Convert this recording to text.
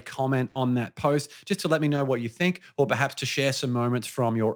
comment on that post just to let me know what you think or perhaps to share some moments from your